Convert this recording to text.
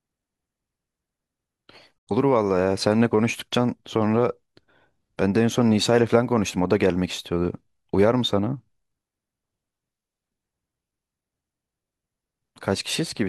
Olur vallahi ya. Seninle konuştuktan sonra ben de en son Nisa ile falan konuştum. O da gelmek istiyordu. Uyar mı sana? Kaç kişiyiz ki